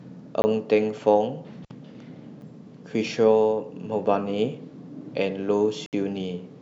Ng Teng Fong Kishore Mahbubani and Low Siew Nghee